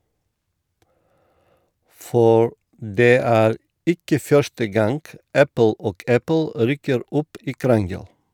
For det er ikke første gang Apple og Apple ryker opp i krangel.